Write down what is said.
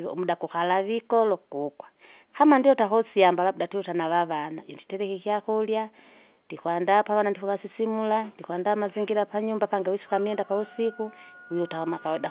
umda kukalavikolo kukwa, kama ndio utakusyamba labda tuita navavana, uinditerike ikyakurya, ndikwandaa apa avana ndikuvasisimula, ndikwandaa amazingira panyumba pandiwisuka myenda pavusiku, wiruta kama kawaida